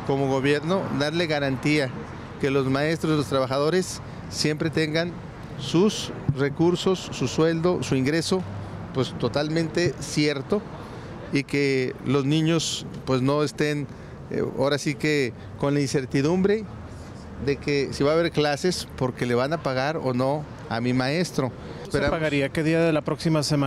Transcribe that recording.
como gobierno, darle garantía que los maestros, los trabajadores, siempre tengan sus recursos, su sueldo, su ingreso, pues totalmente cierto, y que los niños pues no estén eh, ahora sí que con la incertidumbre de que si va a haber clases porque le van a pagar o no a mi maestro pagaría? ¿Qué día de las próximas